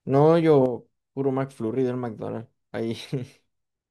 No, yo puro McFlurry del McDonald's. Ahí.